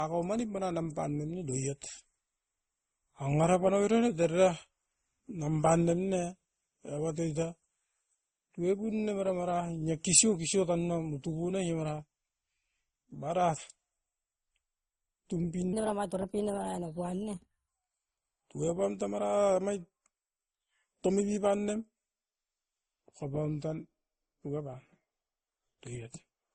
kakau manit mana nampa meni doiat. Aungara pan oiran ait era ra namban nem ne, era vat toito. Beipun ne bara mara in ne kisu kisiu apan nam itubu ne i mara, maras tumpin ne mara mait oura pin ne uarai niku'an ne. Ku e pan tamaraua omait tomipip pan nem okapaum tan, una pan doiat.